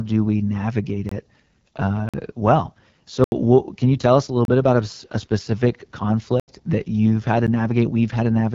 do we navigate it uh, well? So, can you tell us a little bit about a, a, specific conflict that you've had to navigate, we've had to